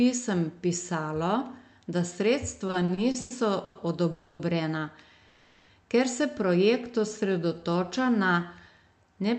pisem pisalo, da sredstva niso odobrena, ker se projekt osredotoča na